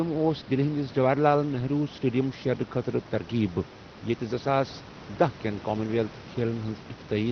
اوس دِلہِ ہِنٛدِس جواہر لال نہروٗ سٕٹیڈِیمس شیرنہٕ خٲطرٕ ترغیب ، ییٚتہِ زٕساس دہ کیٚن کامن وٮ۪لتھ کھیلن ہِنٛز افتتاحی